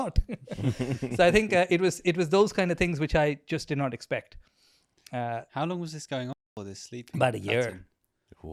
so I think uh, it was it was those kind of things which I just did not expect. Uh, How long was this going on for? This sleep about a year. What?